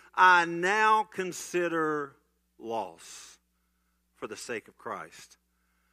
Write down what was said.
I now consider loss for the sake of Christ.